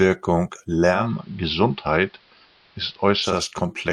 Wechselwirkung Lärm-Gesundheit ist äußerst komplex.